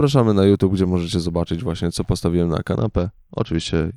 zapraszamy na YouTube, gdzie możecie zobaczyć właśnie, co postawiłem na kanapę. Oczywiście,